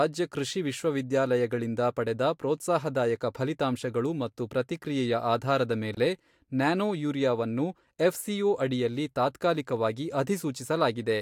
ರಾಜ್ಯ ಕೃಷಿ ವಿಶ್ವವಿದ್ಯಾಲಯಗಳಿಂದ ಪಡೆದ ಪ್ರೋತ್ಸಾಹದಾಯಕ ಫಲಿತಾಂಶಗಳು ಮತ್ತು ಪ್ರತಿಕ್ರಿಯೆಯ ಆಧಾರದ ಮೇಲೆ ನ್ಯಾನೊ ಯೂರಿಯಾವನ್ನು ಎಫ್ಸಿಒ ಅಡಿಯಲ್ಲಿ ತಾತ್ಕಾಲಿಕವಾಗಿ ಅಧಿಸೂಚಿಸಲಾಗಿದೆ